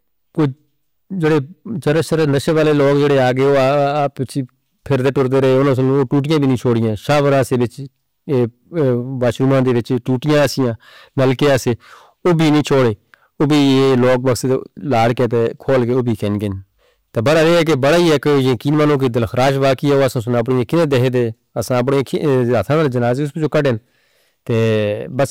کچھ جڑے ترشتر نشے والے لوگ جڑے آگئے، وہ پچھے پھرتے ٹردے رہے، انہوں نے سنو ٹوٹیاں بھی نہیں چھوڑیاں، سابرا سے بچ، باترومہ دے بچ ٹوٹیاں ہاسیاں، ملکے ہاسے، وہ بھی نہیں چھوڑے۔ وہ بھی یہ لوگ مقصدے لاد کہتے کھول کے، وہ بھی کھینکیں۔ تے برحال ہے کہ بڑا ہی ہے کہ یقین مانوں کہ دلخشاش واقعی ہے واسن سنو اپنی، کنے دہے دے، اساں اپنی ہاتھانال جنازے اس کو جو کٹیں۔ تے بس